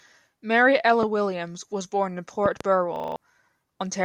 Mary Ella Williams was born in Port Burwell,